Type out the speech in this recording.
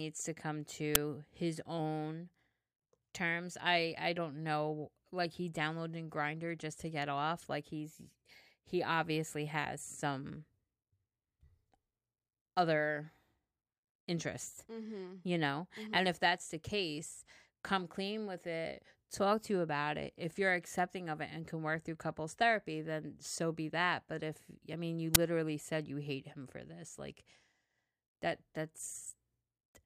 needs to come to his own terms. I I don't know like he downloaded Grindr just to get off like he's he obviously has some other interests mm-hmm. you know mm-hmm. and if that's the case come clean with it talk to you about it if you're accepting of it and can work through couples therapy then so be that but if i mean you literally said you hate him for this like that that's